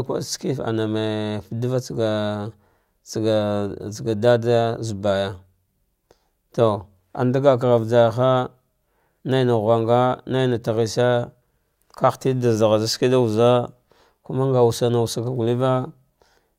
kua shikifa ana me fata ɗavaga tsaga tsaga ɗaɗi zaga baya to anɗagakagha vajarha naina ghanga naina teghe shi, kagh tetegue ɗa zadar za shi ki ɗa wuza kuma nga wusana wusaka gulleva,